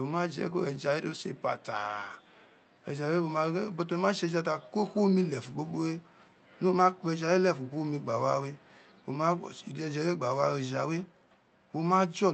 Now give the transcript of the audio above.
we ma je kuro eja we do tse patara eja we wo but o ma tse eja ta ko kuro omi lefun gbigbo we ni wo ma kaja eju we kuro mi gba wa we wo ina tse ije se we gba wa we eju we ma tse ije se we gba wa we eju we wi ma